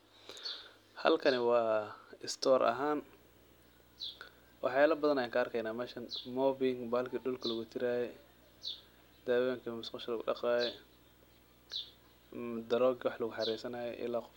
Halkani wa store ahaan, waxyala badhan an kaarkeynaah meshan mopping bahalki dulka lagutirtiraye, dawoyinki musqusha lagudaqaye , darogi wax laguxaresanaye , ila